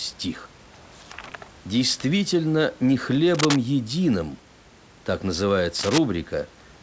стих. Действительно, не хлебом единым, так называется рубрика,